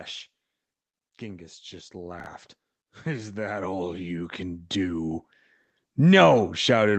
flesh. Genghis just laughed. Is that all you can do? No, shouted